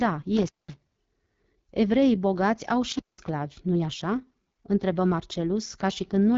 Da, Evreii bogați au și sclavi, nu-i așa? întrebă Marcelus, ca și când nu